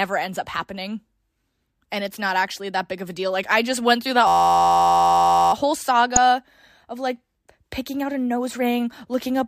never ends up happening and it's not actually that big of a deal like i just went through that whole saga of like picking out a nose ring looking up